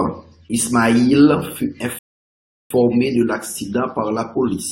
Ismail fut informé de l'accident par la police.